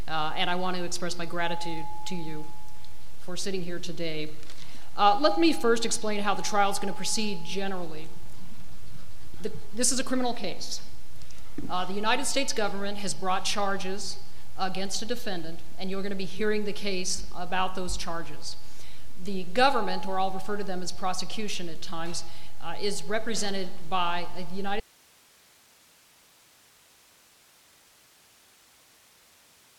uh, and I want to express my gratitude to you for sitting here today. Uh, let me first explain how the trial is going to proceed generally the, this is a criminal case. Uh, the United States government has brought charges against a defendant, and you're going to be hearing the case about those charges. The government, or I'll refer to them as prosecution at times, uh, is represented by a United